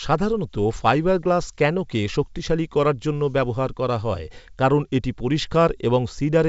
সাধারণত ফাইবারগ্লাস ক্যানোকে শক্তিশালী করার জন্য ব্যবহার করা হয়। কারণ এটি পরিষ্কার এবং সিডারের